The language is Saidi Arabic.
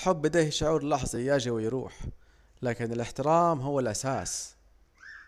الحب ديه شعور لحظي ياجي ويروح، لكن الاحترام هو الاساس